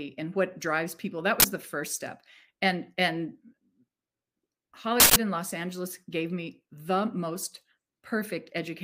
and what drives people that was the first step and and Hollywood and Los Angeles gave me the most perfect education